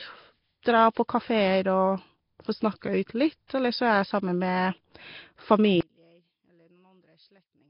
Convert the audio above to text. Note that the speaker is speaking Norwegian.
Dra på kafeer og få snakka ut litt, ellers så er jeg sammen med familier eller noen andre slektninger.